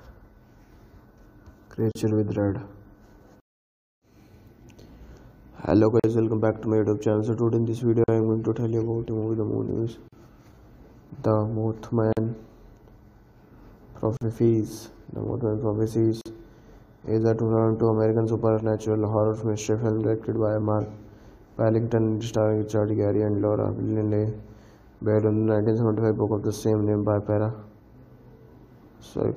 creature with red. Hello guys, welcome back to my YouTube channel. So today in this video I am going to tell you about the movie The Moon is The Mothman Prophecies. The Mothman Prophecies is a 2002 American supernatural horror mystery film directed by Mark Pellington, starring Richard Gere and Laura Linney, based on the 1975 book of the same name by para